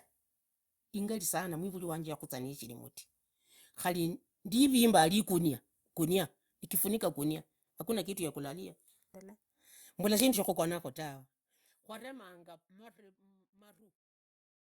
ingali sana mwivuri wanje yakhuza nishiri muti khari ndirumbu ngunia kujifunika gunia hakuna kitu ya kulalia khuvala shindu sha khugonakhu tawe, kwaremanga mavuu